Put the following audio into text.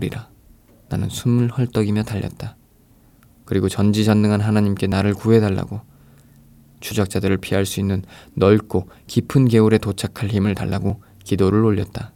놓으리라. 나는 숨을 헐떡이며 달렸다. 그리고 전지전능한 하나님께 나를 구해달라고 추적자들을 피할 수 있는 넓고 깊은 개울에 도착할 힘을 달라고 기도를 올렸다.